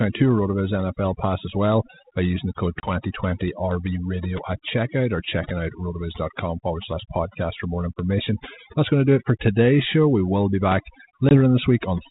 to RotoViz NFL Pass as well by using the code 2020RVRadio at checkout or checking out rotoviz.com forward slash podcast for more information. That's going to do it for today's show. We will be back later in this week on